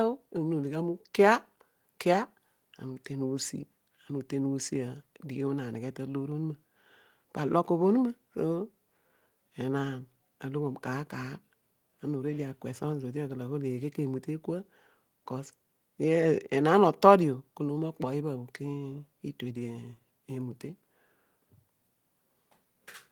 oh, pooyin ologhi aghol kia, ana uten ughi usi anc uten nghi usi ra onuraa a dighi obho onüna neghe to a loor pa luk obbo onuma po enaan alogho kaar kaer ang orne dio adqueston zodi molo oghol eghe ke emute kua beos enaan oto dio omo okpo ibha bho, ki tuedio emute nuise